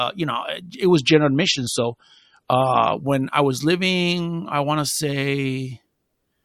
uh, you know, it was general admission, so uh, when I was living, I want to say